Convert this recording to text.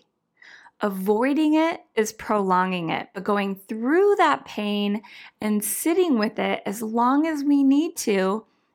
Avoiding it is prolonging it, but going through that pain and sitting with it as long as we need to